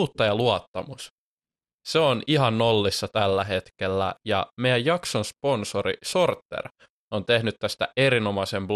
Kuluttajaluottamus. Se on ihan nollissa tällä hetkellä ja meidän jakson sponsori Sorter on tehnyt tästä erinomaisen